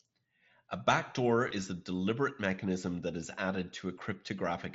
A backdoor is a deliberate mechanism that is added to a cryptographic